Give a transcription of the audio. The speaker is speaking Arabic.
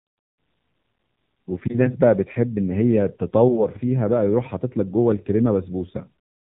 وفي ناس بقى بتحب ان هي تطور فيها بقى يروح حاطط لك جوه الكريمه بسبوسه